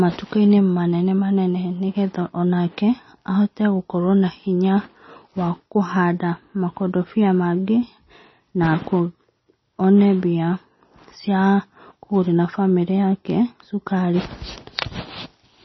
matũka-inĩ manene manene, nĩgetha onake ahote gũkorwo na hĩnya wa kũhanda makondobĩa mangĩ na one mbia cia kũgũrĩra bamĩrĩ yake cukari.